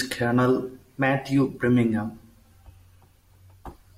Colonel Matthew Birmingham.